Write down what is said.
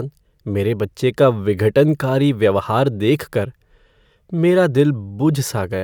मेरे बच्चे का विघटनकारी व्यवहार देख कर मेरा दिल बुझ सा गया।